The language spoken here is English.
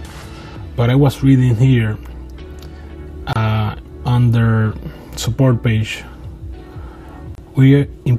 but I was reading here uh, under support page. We